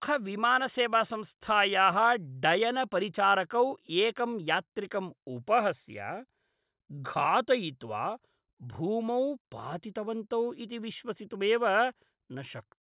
प्रमुखविमानसेवासंस्थायाः डयनपरिचारकौ एकम् यात्रिकम् उपहस्य, घातयित्वा, भूमौ पातितवन्तौ इति विश्वसितुमेव न